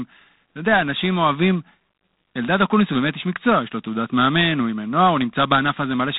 אתה יודע, אנשים אוהבים... אלדד אקוניס הוא באמת איש מקצוע, יש לו תעודת מאמן, הוא עם נוער, הוא נמצא בענף הזה מלא